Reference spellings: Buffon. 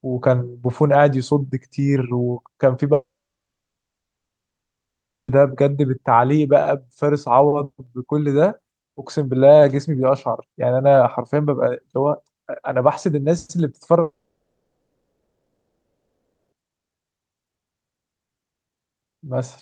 وكان بوفون قاعد يصد كتير وكان في بقى ده بجد بالتعليق بقى بفارس عوض بكل ده اقسم بالله جسمي بيقشعر يعني انا حرفيا ببقى اللي هو انا بحسد الناس اللي بتتفرج مثلا